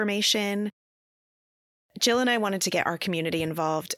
information. Jill and I wanted to get our community involved